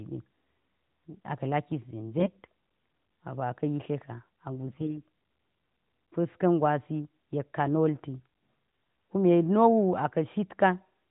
giɓi. A ka̱ lakit ze njet apa ka̱ yitle ka a ngusi, pa̱ska̱n gwasi, yek ka nolti, kume no wu, a ka shit